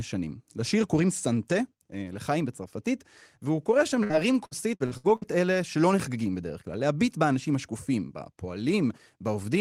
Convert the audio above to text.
שנים. לשיר קוראים סנטה, אה, לחיים בצרפתית, והוא קורא שם להרים כוסית ולחגוג את אלה שלא נחגגים בדרך כלל, להביט באנשים השקופים, בפועלים, בעובדים.